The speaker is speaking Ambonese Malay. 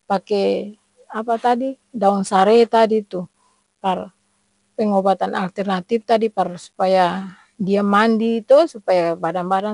pake apa tadi? daong sare tadi tu, par pengobatan alternatip tadi par supaya dia mandi to, supaya badang-badang